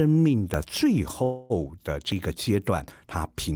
命的最后的这一个阶段，他贫